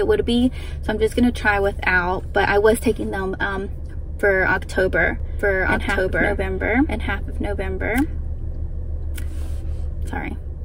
it would be so i'm just gonna try without but i was taking them um for october and half of november